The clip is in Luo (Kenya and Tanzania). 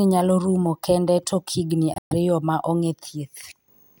nyalo rumo kende tok higni ariyo ma ong'e thieth.